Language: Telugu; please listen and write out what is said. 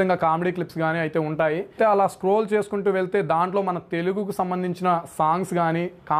కామెడీ క్లిప్స్ కానీ అయితే ఉంటాయి అయితే అలా స్క్రోల్ చేసుకుంటూ వెళ్తే దాంట్లో మన తెలుగుకు సంబంధించిన సాంగ్స్ కానీ